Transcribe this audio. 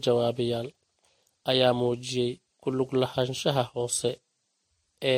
jawaabeyaal, ayaa muujiyay ku lug lahaanshaha hoose ee